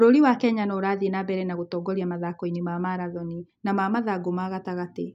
Bũrũri wa Kenya no ũrathiĩ na mbere na gũtongoria mathako-inĩ ma marathon na ma mathangũ ma gatagatĩ.